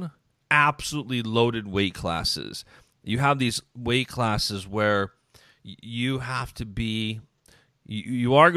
absolutely loaded weight classes you have these weight classes where you have to be you, arguably